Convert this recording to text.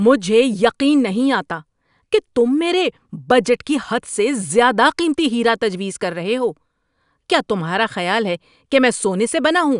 مجھے یقین نہیں آتا کہ تم میرے بجٹ کی حد سے زیادہ قیمتی ہیرا تجویز کر رہے ہو! کیا تمہارا خیال ہے کہ میں سونے سے بنا ہوں؟